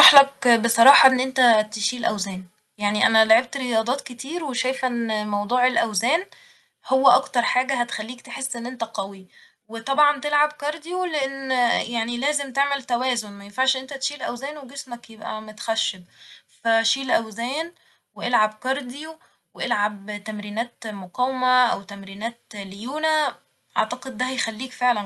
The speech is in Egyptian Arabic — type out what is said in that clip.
أرشحلك بصراحة ان انت تشيل اوزان ، يعني أنا لعبت رياضات كتير وشايفه ان موضوع الاوزان هو اكتر حاجة هتخليك تحس ان انت قوي ، وطبعا تلعب كارديو لان يعني لازم تعمل توازن ، مينفعش تشيل اوزان وجسمك يبقى متخشب ف شيل اوزان و العب كارديو و العب تمرينات مقاومة او تمرينات ليونة اعتقد ده هيخليك فعلا